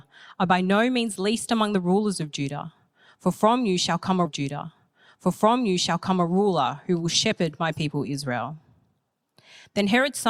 are by no means least among the rulers of Judah, for from you shall come a ruler who will shepherd my people Israel. Then Herod